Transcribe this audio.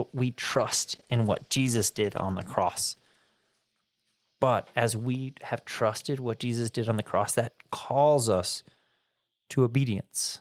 look, we trust in what Jesus did on the cross. But as we have trusted what Jesus did on the cross, that calls us to obedience.